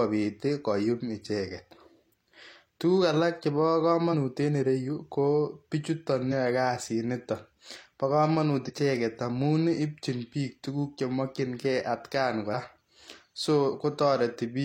asikobit ii koyum icheket, tuguk alak chebo komonut en ireyu kobichuton yoe kasiniton bokomonut icheket amu ipchibik tuguk chemokyingee atkan koraa ,so kotoreti